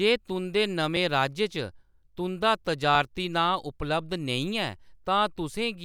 जे तुंʼदे नमें राज्य च तुंʼदा तजारती नांऽ उपलब्ध नेईं ऐ, तां तुसें